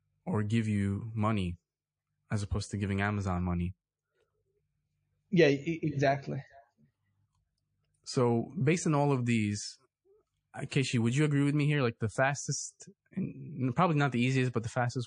or give you money as opposed to giving Amazon money? Yeah, exactly. So based on all of these, uh, Keishi, would you agree with me here? Like the fastest, and probably not the easiest, but the fastest